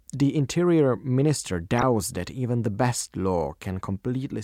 the Interior Minister doubts that even the best law can completely